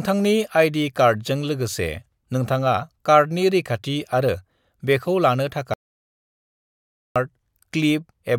"नोंथांनि आई.डी. कार्डजों लोगोसे, नोंथाङा कार्डनि रैखाथि आरो बेखौ लानो थाखाय लैनार्ड, क्लिप